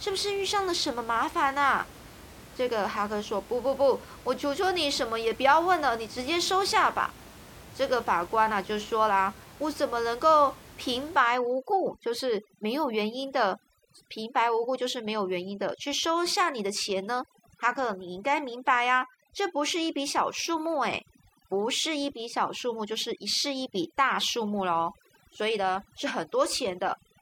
是不是遇上了什么麻烦啊？”这个哈克说：“不不不，我求求你，什么也不要问了，你直接收下吧。”这个法官啊就说啦：“我怎么能够平白无故，就是没有原因的？”平白无故就是没有原因的去收下你的钱呢，哈克，你应该明白呀，这不是一笔小数目诶，不是一笔小数目，就是一是一笔大数目喽，所以呢是很多钱的。